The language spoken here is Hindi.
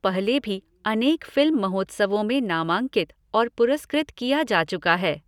पहले भी अनेक फ़िल्म महोत्सवों में नामांकित और पुरस्कृत किया जा चुका है।